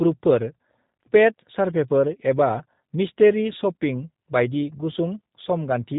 ग्रुपफोर, पेद सार्भेफोर एबा मिस्टेरि शप्पिं बायदि गुसुं समगान्थि